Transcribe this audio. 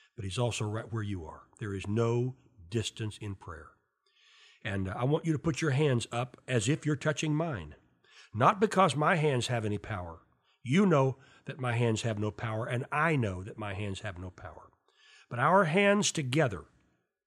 but He's also right where you are. There is no distance in prayer. And uh, I want you to put your hands up as if you're touching mine, not because my hands have any power. You know that my hands have no power, and I know that my hands have no power. But our hands together